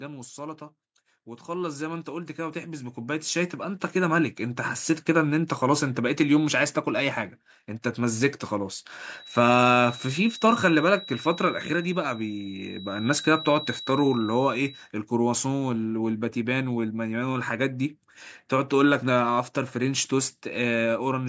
والسلطه وتخلص زي ما انت قلت كده وتحبس بكوبايه الشاي تبقى انت كده ملك انت حسيت كده ان انت خلاص انت بقيت اليوم مش عايز تاكل اي حاجه انت اتمزجت خلاص ف- ففي فطار خلي بالك الفترة الأخيرة دي بقى بي... بقى الناس كده بتقعد تفطروا اللي هو إيه الكرواسون وال... والباتيبان والمانيمان والحاجات دي تقعد تقول لك ده أفطر فرنش توست آه، أورنج